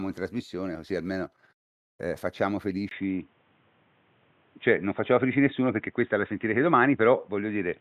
in trasmissione, così almeno eh, facciamo felici, cioè non facciamo felici nessuno perché questa la sentirete domani, però voglio dire,